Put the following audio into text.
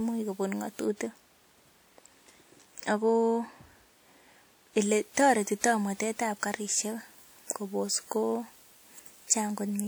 imuch kobut ng'atutik ago ele toretito mwetet ba karishek kobos ko chang' kot